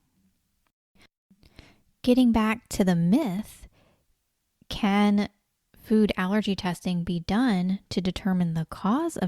Getting back to the myth, can food allergy testing be done to determine the cause of